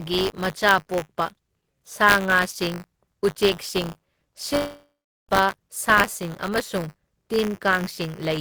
ꯃꯆꯥ ꯄꯣꯛꯄ ꯁꯥ ꯉꯥꯁꯤꯡ, ꯎꯆꯦꯛꯁꯤꯡ, ꯁꯤꯠꯇꯨꯅ ꯆꯠꯄ ꯁꯥꯁꯤꯡ ꯑꯃꯁꯨꯡ ꯇꯤꯟ ꯀꯥꯡꯁꯤꯡ